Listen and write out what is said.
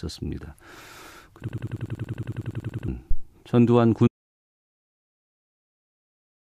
있었습니다. 그리고 전엔 전두환 군부 철폐,